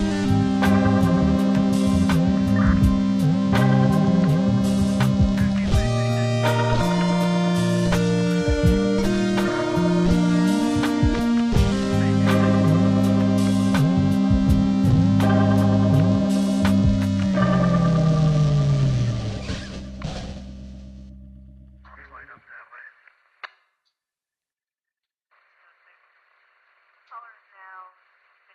been